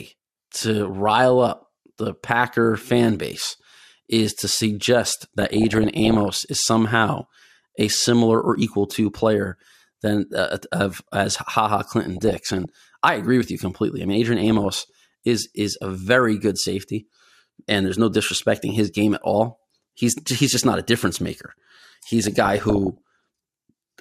to rile up the Packer fan base is to suggest that Adrian Amos is somehow a similar or equal to player than uh, of as Ha Ha Clinton-Dix and I agree with you completely. I mean Adrian Amos is is a very good safety and there's no disrespecting his game at all. He's he's just not a difference maker. He's a guy who